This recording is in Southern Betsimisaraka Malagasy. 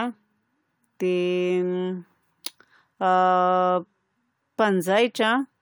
dia mpanjaitra,